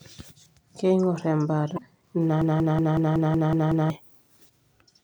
Keing'or embaata inaapuku